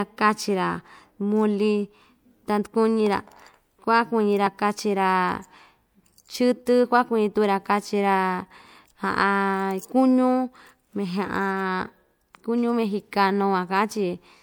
kachi‑ra muli ta kuñi‑ra ku'a kuñi‑ra kachi‑ra chɨtɨ ku'a kuñi tuku‑ra kachi‑ra kuñú kuñú mexicanu van ka'an‑chi